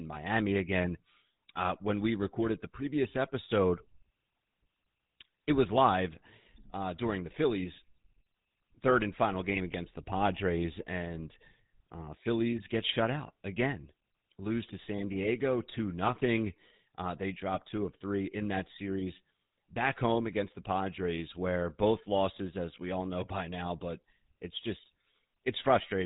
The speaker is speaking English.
Miami again. Uh, when we recorded the previous episode, it was live uh, during the Phillies' third and final game against the Padres, and uh, Phillies get shut out again, lose to San Diego two nothing. Uh, they drop two of three in that series. Back home against the Padres, where both losses, as we all know by now, but it's just it's frustrating